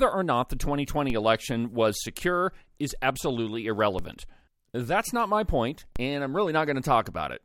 or not the 2020 election was secure is absolutely irrelevant. That's not my point, and I'm really not going to talk about it.